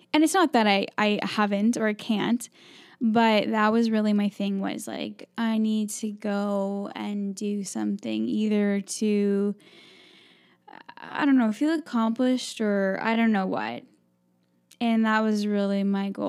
And it's not that I, I haven't or I can't, but that was really my thing was like, I need to go and do something either to, I don't know, feel accomplished or I don't know what. And that was really my